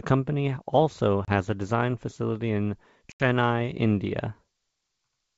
company also has a design facility in Chennai, India.